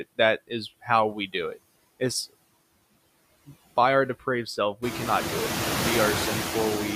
that is how we do it. It's by our depraved self, we cannot do it. We are sinful. We